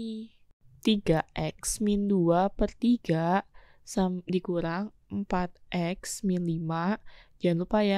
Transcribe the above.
ini. 3x-2 per 3 dikurang 4x-5, jangan lupa